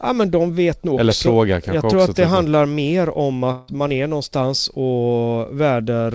Ja men de vet nog Eller också. fråga kanske Jag tror också, att det handlar mer om att man är någonstans och väder